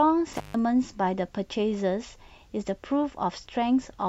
strong settlements by the purchasers is the proof of the strength of